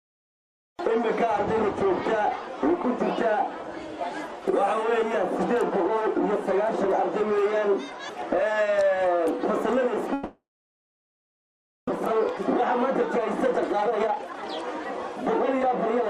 imika ardayda joogta ku jirta waxa weeyaan sideed boqol iyo sagaashan arday weeyaan fasallada iskuulku fasal waxaa maanta jaayisada qaadanaya boqol iyo afar iyo